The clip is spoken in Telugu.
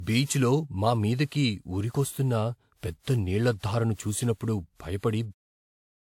బీచ్లో మా మీదికి ఉరికొస్తున్న పెద్ద నీళ్ళ ధారను చూసినప్పుడు భయపడి, బిగుసుకుపోయాను.